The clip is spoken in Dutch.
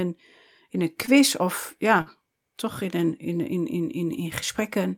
een, in een quiz of ja, toch in, een, in, in, in, in, in gesprekken.